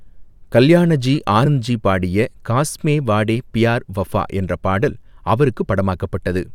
கல்யாணஜி ஆனந்த்ஜி பாடிய 'காஸ்மே வாடே பியார் வஃபா' என்ற பாடல் அவருக்கு படமாக்கப்பட்டது.